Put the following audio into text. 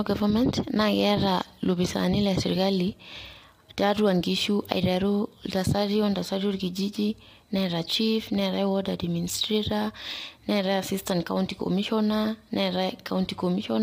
government naa keata iloopisani le sirkali tiatua nkishu aiteru ilntasati ontasati olkijiji, neeta chief, neetae ward admnistrator ,neetae assistant county commissioner ,neetae county comissioner